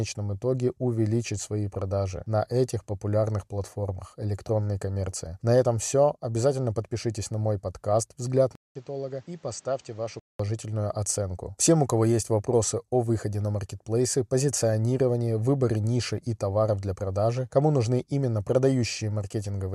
конечном итоге увеличить свои продажи на этих популярных платформах платформах электронной коммерции. На этом все. Обязательно подпишитесь на мой подкаст «Взгляд маркетолога» и поставьте вашу положительную оценку. Всем, у кого есть вопросы о выходе на маркетплейсы, позиционировании, выборе ниши и товаров для продажи, кому нужны именно продающие маркетинговые